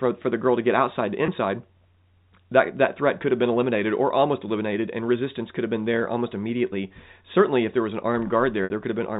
for, for the girl to get outside to inside, that, that threat could have been eliminated or almost eliminated, and resistance could have been there almost immediately. Certainly, if there was an armed guard there, there could have been armed